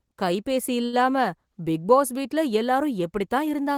கைபேசி இல்லாம, Bigg Boss வீட்ல எல்லாரும் எப்டிதான் இருந்தாங்களோ...